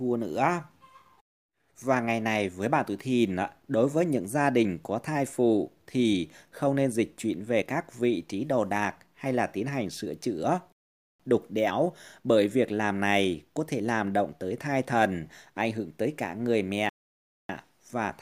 thua nữa. Và ngày này với bạn tuổi thìn, đối với những gia đình có thai phụ thì không nên dịch chuyển về các vị trí đồ đạc hay là tiến hành sửa chữa, đục đẽo bởi việc làm này có thể làm động tới thai thần, ảnh hưởng tới cả người mẹ và